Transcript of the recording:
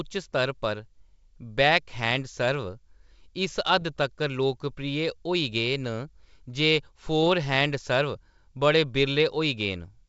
उच्च स्तर पर, बैकहैंड सर्व इस हद्द तक्कर लोकप्रिय होई गे न जे फोरहैंड सर्व बड़े बिरले होई गे न।